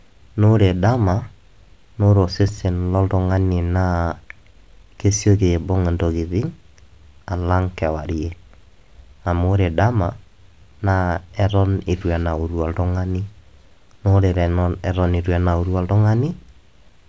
noo ore ama noore osesen loltungani naa kesioki aibung ntokitin alang kewarie amu ore dama naa eton itu enauru oltungani naa ore eton itu enauru oltungani